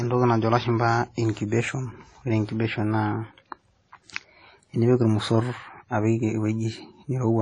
entoki najo ilashumba incubation Ore incubation naa enipik ilmosor ewueji nirowua